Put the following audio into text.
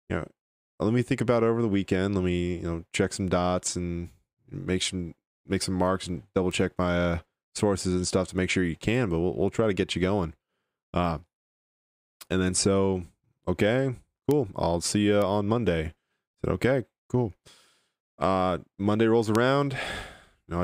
you know, let me think about it over the weekend. Let me you know check some dots and make some make some marks and double check my uh, sources and stuff to make sure you can. But we'll we'll try to get you going. Uh, and then so okay, cool. I'll see you on Monday said, okay, cool. Uh, Monday rolls around. You know,